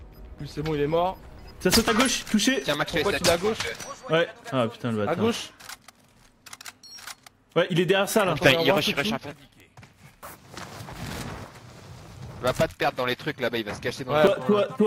c'est bon, il est mort. Ça saute à gauche, touché. Tiens, Max, Pourquoi tu es à gauche Ouais. Ah putain, le bâtard. À gauche. Ouais, il est derrière ça là. Putain, il rush, il rush Il va pas te perdre dans les trucs là-bas, il va se cacher dans ouais, toi, toi, toi,